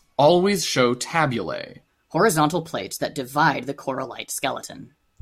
always show tabulae, horizontal plates that divide the corallite skeleton.